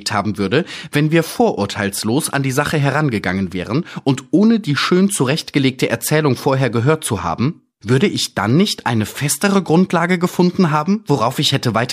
haben würde, wenn wir vorurteilslos an die Sache herangegangen wären und ohne die schön zurechtgelegte Erzählung vorher gehört zu haben, würde ich dann nicht eine festere Grundlage gefunden haben, worauf ich hätte weiter